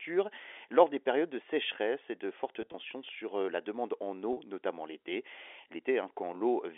lors des périodes de sécheresse et de fortes tensions sur euh, la demande en eau, notamment l'été. L'été, hein, quand l'eau